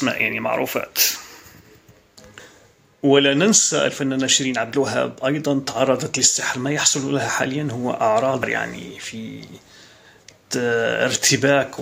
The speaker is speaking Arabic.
يعني معروفات ولا ننسى الفنانة شيرين عبد الوهاب أيضا تعرضت للسحر ما يحصل لها حاليا هو أعراض يعني في ارتباك